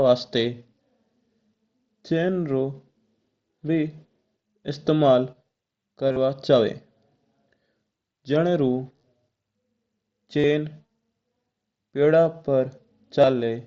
वस्त चेन रो भी प्रयोग करवा चवा जनूरू पड़ा पर चला